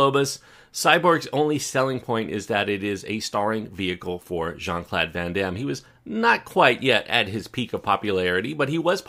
Globus. Cyborg's only selling point is that it is a starring vehicle for Jean Claude Van Damme. He was not quite yet at his peak of popularity, but he was